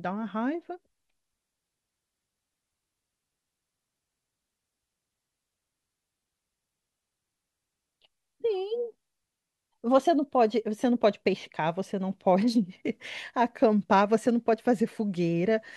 dá uma raiva. Sim. Você não pode, você não pode pescar, você não pode acampar, você não pode fazer fogueira,